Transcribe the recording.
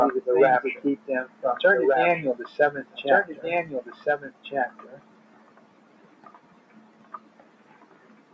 be the things that keep them from the rapture. Now turn to Daniel, the seventh chapter.